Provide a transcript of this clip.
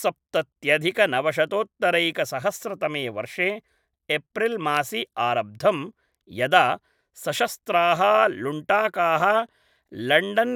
चतुस्सप्तत्यधिकनवशतोत्तरैकसहस्रतमे वर्षे एप्रिल्मासि आरब्धम्, यदा सशस्त्राः लुण्टाकाः